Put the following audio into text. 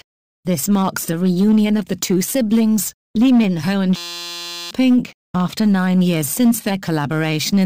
This marks the reunion of the two siblings, Lee Min-ho and Blackpink, after nine years since their collaboration in